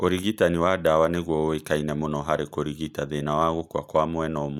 ũrigitani wa ndawa nĩguo ũĩkaine mũno harĩ kũrigita thĩna wa gũkua kwa mwena ũmwe